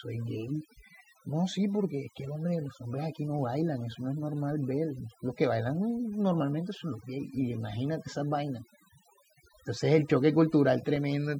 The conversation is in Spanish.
soy gay? No, sí, porque es que el hombre, los hombres aquí no bailan, eso no es normal ver. Los que bailan normalmente son los gays. Y imagínate esas vainas. Entonces el choque cultural tremendo,